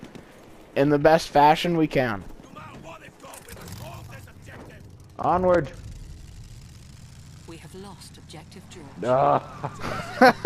in the best fashion we can. Onward. We have lost objective George.